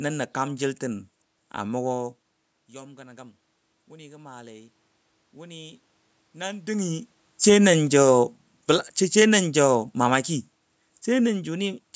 nən nə kaam jil tɨn a mʊgɔ yɔm gənɔ gəm gə malai wuni nan dɨngɨ sai a nən jə mamaki sai nən juni